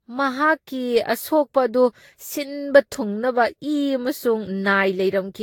ꯃꯍꯥꯛꯀꯤ ꯑꯁꯣꯛꯄ ꯑꯗꯨ ꯁꯤꯟꯕ ꯊꯨꯡꯅꯕ ꯏ ꯑꯃꯁꯨꯡ ꯅꯥꯏ ꯂꯩꯔꯝꯈꯤ꯫